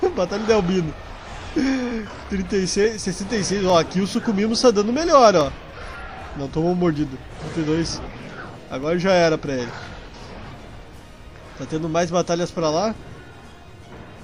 Batalha de Albino. 36, 66, ó, aqui o Sucumimos tá dando melhor, ó. Não tomou mordido. 32. Agora já era pra ele. Tá tendo mais batalhas pra lá.